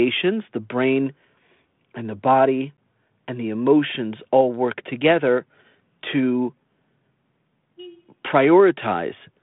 associations, the brain and the body and the emotions all work together to prioritize